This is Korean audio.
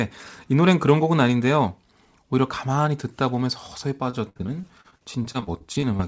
이 노래는 그런 곡은 아닌데요. 오히려 가만히 듣다 보면 서서히 빠져드는 진짜 멋진